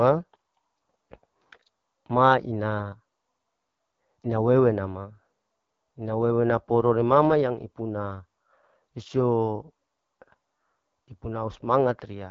ma ma ina, ina awewe nama, ina wewe naporo re mama yang ipuna isyo ipuna semangat riya